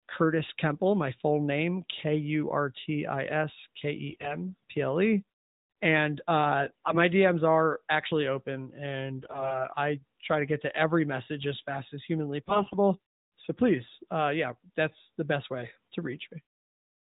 Kurtis Kemple, my full name K U R T I S K E M P L E, and uh, my DMs are actually open, and uh, I try to get to every message as fast as humanly possible. So please, uh, yeah, that's the best way to reach me.